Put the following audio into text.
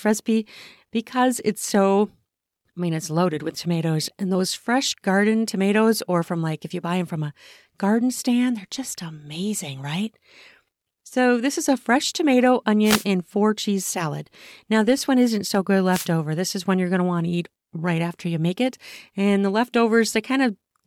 recipe because it's so I mean, it's loaded with tomatoes and those fresh garden tomatoes or from like, if you buy them from a garden stand, they're just amazing, right? So this is a fresh tomato, onion, and four cheese salad. Now, this one isn't so good left over. This is one you're going to want to eat right after you make it. And the leftovers, they kind of,